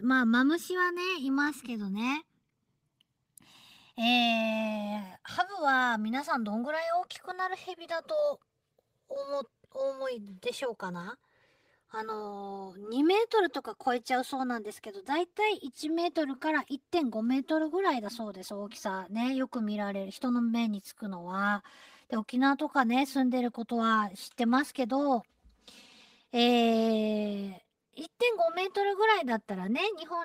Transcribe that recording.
まあマムシはねいますけどね。えー、ハブは皆さんどんぐらい大きくなるヘビだと思、思いでしょうかなあのー、2メートルとか超えちゃうそうなんですけど、だいたい1メートルから1.5メートルぐらいだそうです、大きさ。ね、よく見られる、人の目につくのは。で、沖縄とかね、住んでることは知ってますけど、えー、1.5メートルぐらいだったらね、日本